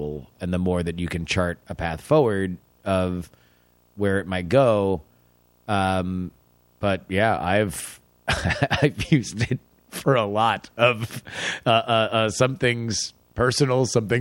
and the more that you can chart a path forward of where it might go. Um, but yeah, I've I've used it for a lot of uh, uh, uh, some things personal, some things